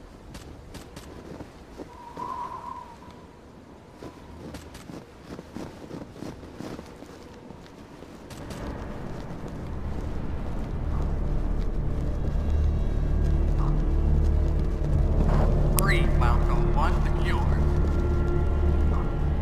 want the cure.